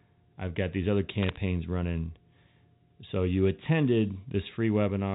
I've got these other campaigns running. So you attended this free webinar,